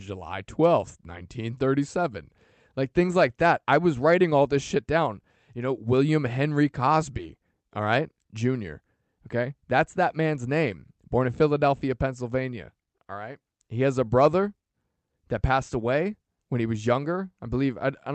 July 12th, 1937. Like things like that. I was writing all this shit down. You know, William Henry Cosby, all right? Junior. Okay? That's that man's name. Born in Philadelphia, Pennsylvania, all right? He has a brother that passed away when he was younger. I believe, I, I don't